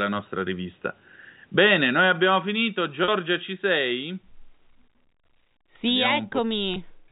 nostra rivista. Bene, noi abbiamo finito. Giorgia, ci sei? Sì, Andiamo eccomi.